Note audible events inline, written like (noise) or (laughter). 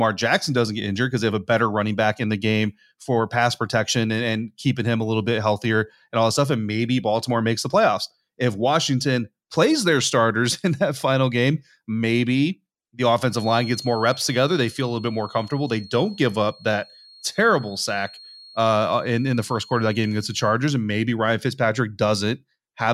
Jackson doesn't get injured because they have a better running back in the game for pass protection and, and keeping him a little bit healthier and all that stuff. And maybe Baltimore makes the playoffs. If Washington plays their starters (laughs) in that final game, maybe the offensive line gets more reps together. They feel a little bit more comfortable. They don't give up that terrible sack uh, uh in, in the first quarter of that game against the Chargers. And maybe Ryan Fitzpatrick doesn't have